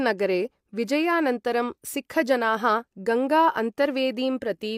नगरे विजयानन्तरं सिक्ख जनाः गङ्गा अन्तर्वेदीं प्रति